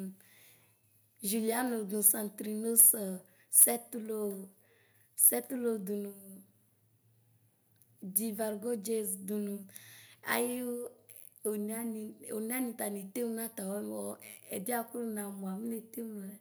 gʋliano dʋnʋ satrinos sɛtlo sɛtlo dʋnʋ divalgʋ dʒeʒ dʋnʋ ayʋ onewani onewani ta netemʋ nʋ ataɔwɔ ɛdiɛ bʋakʋ nina mʋ mʋ netemʋ lɛ